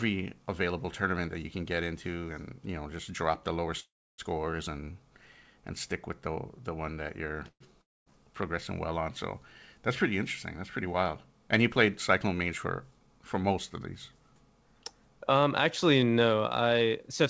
every available tournament that you can get into, and you know, just drop the lower scores and and stick with the the one that you're progressing well on. So that's pretty interesting. That's pretty wild. And you played Cyclone Mage for for most of these. Um, actually, no. I so